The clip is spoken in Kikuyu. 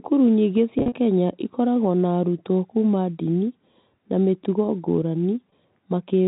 Cukuru nyingĩ cia Kenya ikoragwo na arutwo kuma ndini na mĩtugo ngũrani, makĩruta